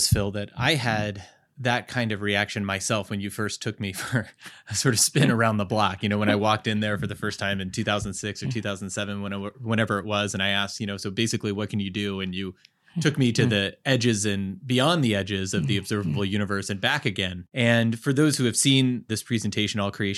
phil that i had that kind of reaction myself when you first took me for a sort of spin around the block. You know, when I walked in there for the first time in 2006 or mm. 2007, when, whenever it was, and I asked, you know, so basically, what can you do? And you mm. took me to mm. the edges and beyond the edges of the observable universe and back again. And for those who have seen this presentation, All Creation